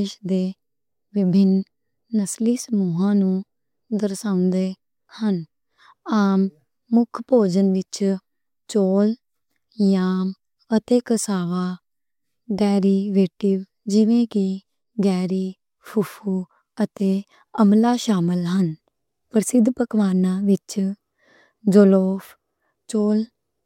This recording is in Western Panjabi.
دے وکھرے نسلی سمُوآں نُوں دِکھاؤندے ہن۔ عام مکھ پوجن وچ چاول، یام اتے کساوا، ڈیری، ویٹ میل، جیویں کہ گیری، فُفُو اتے آمالا شامل ہن۔ پرسِد پکوان وچ جولوف،